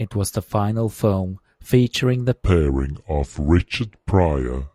It was the final film featuring the pairing of Richard Pryor